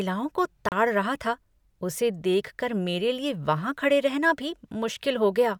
को ताड़ रहा था, उसे देख कर मेरे लिए वहाँ खड़े रहना भी मुश्किल हो गया।